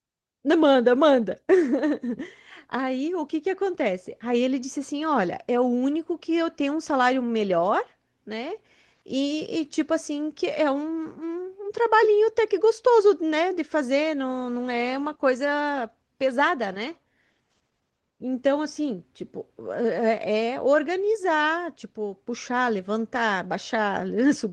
não manda, manda. Aí o que que acontece? Aí ele disse assim: Olha, é o único que eu tenho um salário melhor, né? E, e, tipo assim, que é um, um, um trabalhinho até que gostoso, né? De fazer, não, não é uma coisa pesada, né? Então, assim, tipo, é é é organizar, tipo, puxar, levantar, baixar, subir.